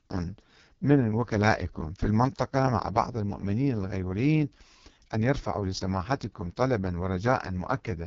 من وكلائكم في المنطقة مع بعض المؤمنين الغيورين أن يرفعوا لسماحتكم طلبا ورجاء مؤكدا